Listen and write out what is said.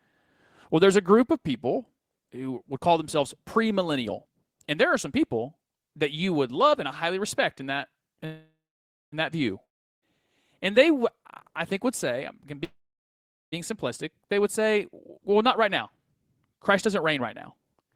Well, there's a group of people who would call themselves premillennial. And there are some people that you would love and highly respect in that in that view. And they I think would say, I'm being simplistic, they would say, well, not right now. Christ doesn't reign right now.